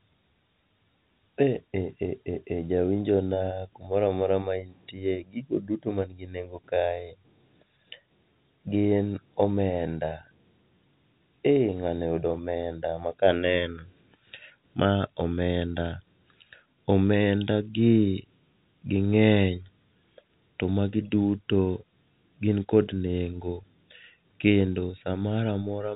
Eeeeh, jawinjona kumora mora ma intie, gigo duto manigi nengo kae gin omenda eeh ng'ani oyudo omenda ma kaneno, ma omenda. omendagi ging'eny to magi duto gin kod nengo kendo sa mora mora